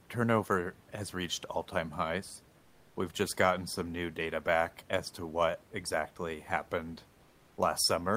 Turnover has reached all-time highs. We've just gotten some new data back as to what exactly happened last summer